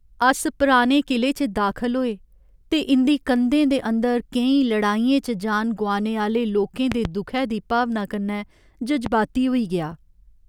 अस पुराने किले च दाखल होए ते इं'दी कंधें दे अंदर केईं लड़ाइयें च जान गोआनै आह्‌ले लोकें दे दुखै दी भावना कन्नै जज्बाती होई गेआ।